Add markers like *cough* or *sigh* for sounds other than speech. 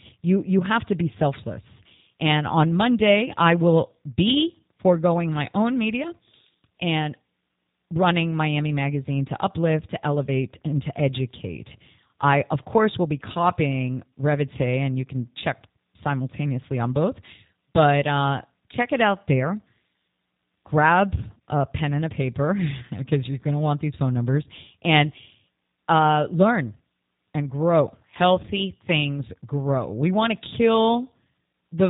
you you have to be selfless and on monday i will be foregoing my own media and running miami magazine to uplift to elevate and to educate i of course will be copying revite and you can check simultaneously on both but uh, check it out there grab a pen and a paper *laughs* because you're going to want these phone numbers and uh, learn and grow. Healthy things grow. We want to kill the